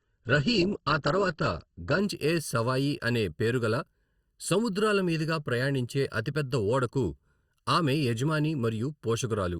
రహీమ్, ఆ తర్వాత గంజ్ ఎ సవాయి అనే పేరుగల సముద్రాల మీదుగా ప్రయాణించే అతిపెద్ద ఓడకు ఆమె యజమాని మరియు పోషకురాలు.